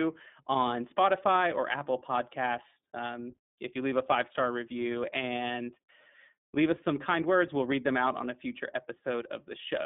on Spotify or Apple Podcasts. Um, if you leave a five star review and leave us some kind words, we'll read them out on a future episode of the show.